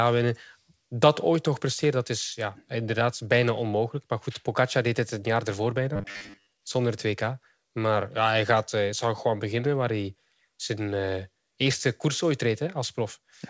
winnen, dat ooit nog presteren, dat is ja, inderdaad bijna onmogelijk. Maar goed, Pocaccia deed het een jaar ervoor bijna, zonder het WK. Maar ja, hij gaat, hij eh, zal gewoon beginnen waar hij zijn eh, eerste koers ooit reed hè, als prof.